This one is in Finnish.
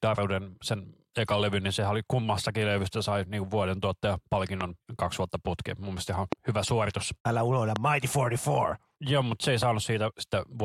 Daruden sen ekan levy, niin sehän oli kummassakin levystä sai niin vuoden tuottaja palkinnon kaksi vuotta putkeen. Mun mielestä ihan hyvä suoritus. Älä unohda Mighty 44. Joo, mutta se ei saanut siitä sitä